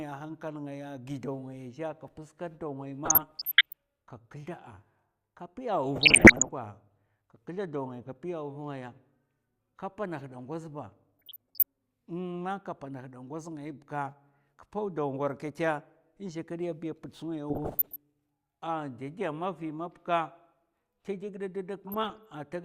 ngaya a hankal ngaya gidaw ngaya zhè ka mpz ka daw ngai ma ka kzla'a ka piya uv ngay mana kwa, ka kzla daw ngai ka piya uv ngaya, ka pana hda ngoz ba, maka pana hda ngoz ngai bka kpwa daw ngwar kash kètè n'zhikadiya biya pd sun ngaya wuv a ndèdè mavi mab ka, tè dè gida dadak ma a ta